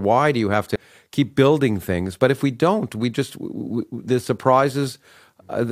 why do you have to keep building things, but if we don't, we just we, the surprises uh,